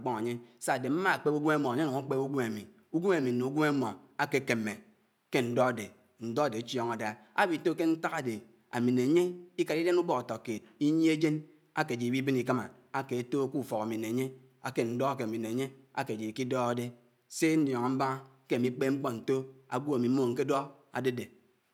mkpóñ ànyè sádé má kpéb ùgwém ámmó ányé ánùñ ákpéb ùgwèm ámí, ùgwém ámí ñné ùgwém ámmó ákékéméké ké ñdó àdé áchíóñó àdá. Áwító ké ñták ádé ámí ñné ányé íkárá íríán ùbók átókéd ínyíé ájén áké ájíd íwíbén íkámá ákétóhó k’ùfók ámí ñne ányé, áké ákémí ñné ányé ákésíd íkídóhó dé. Sé ñníóñó mbáñá kémí íkpéb mkpó ñtò àgwò ámí mmó ñké dó ádédé.